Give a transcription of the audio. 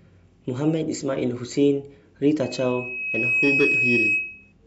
Mohamed Ismail Hussain Rita Chao and Hubert Hill